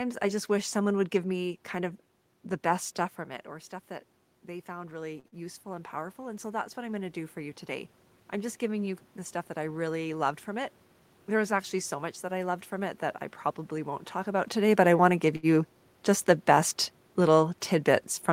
I just wish someone would give me kind of the best stuff from it or stuff that they found really useful and powerful. And so that's what I'm going to do for you today. I'm just giving you the stuff that I really loved from it. There was actually so much that I loved from it that I probably won't talk about today, but I want to give you just the best little tidbits from